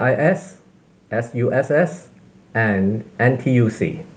I S S U S S and N T U C